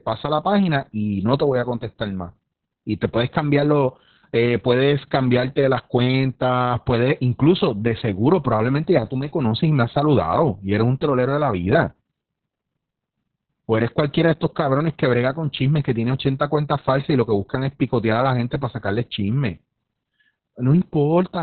pasa la página y no te voy a contestar más. Y te puedes cambiarlo, eh, puedes cambiarte las cuentas, puedes, incluso de seguro, probablemente ya tú me conoces y me has saludado y eres un trolero de la vida. O eres cualquiera de estos cabrones que brega con chismes, que tiene 80 cuentas falsas y lo que buscan es picotear a la gente para sacarles chisme. No importa,